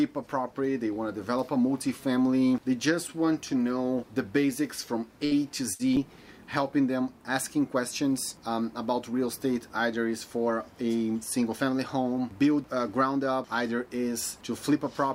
a property, they want to develop a multifamily, they just want to know the basics from A to Z helping them asking questions um, about real estate either is for a single family home build a ground up either is to flip a